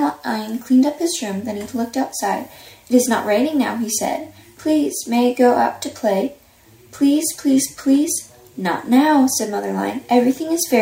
Lion cleaned up his room. Then he looked outside. It is not raining now, he said. Please, may I go out to play? Please, please, please. Not now, said Mother Lion. Everything is very